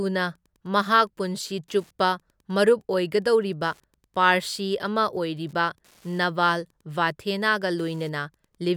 ꯊꯨꯅ ꯃꯍꯥꯛ ꯄꯨꯟꯁꯤ ꯆꯨꯞꯄ ꯃꯔꯨꯞ ꯑꯣꯏꯒꯗꯧꯔꯤꯕ ꯄꯥꯔꯁꯤ ꯑꯃ ꯑꯣꯏꯔꯤꯕ ꯅꯚꯥꯜ ꯚꯊꯦꯅꯥꯒ ꯂꯣꯏꯅꯅ